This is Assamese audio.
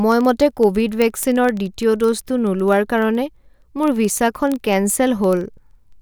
সময়মতে ক'ভিড ভেকচিনৰ দ্বিতীয় ড'জটো নোলোৱাৰ কাৰণে মোৰ ভিছাখন কেঞ্চেল হ'ল।